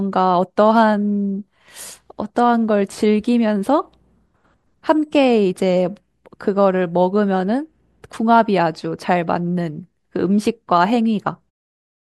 무언가 어떠한, 어떠한 걸 즐기면서 함께 이제 그거를 먹으면은 궁합이 아주 잘 맞는 그 음식과 행위가 그런